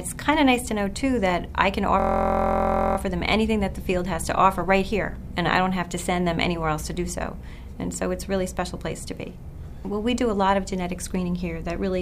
it's kind of nice to know, too, that I can offer them anything that the field has to offer right here, and I don't have to send them anywhere else to do so. And so it's really a special place to be. Well, we do a lot of genetic screening here that really